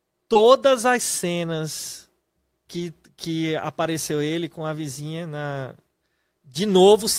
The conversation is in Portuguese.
todas as cenas que, que apareceu ele com a vizinha na de novo